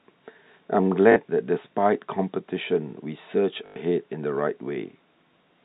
I'm glad that despite competition we surged ahead in the right way